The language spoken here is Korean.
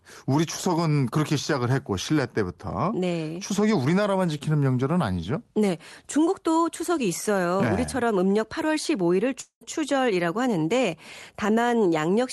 우리 추석은 그렇게 시작을 했고 신라 때부터. 네. 추석이 우리나라만 지키는 명절은 아니죠? 네. 중국도 추석이 있어요. 네. 우리처럼 음력 8월 15일을 중추절이라고 하는데 다만 양력